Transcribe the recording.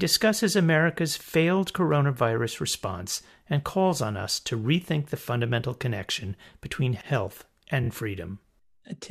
discusses America's failed coronavirus response and calls on us to rethink the fundamental connection between health and freedom.